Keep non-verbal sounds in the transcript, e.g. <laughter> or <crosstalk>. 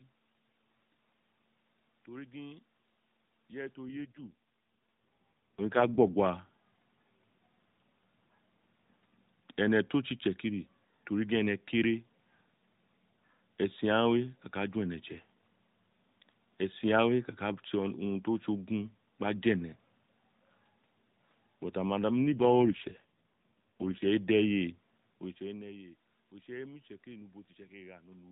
tori gin ireye to ye ju owun re ka gba ogua ene to tsi itsekiri to ri gin ene kere esi ghaan we a ka gi ene je esi ghaan we a ka urun ti o tse ogun gba je ene <unintelligible> aghaan ma nemi bogho oritse oritse owun re da eye oritse owun re me eye oritse owun re mu itsekiri ni ubo ti itsekiri gha ni onuwe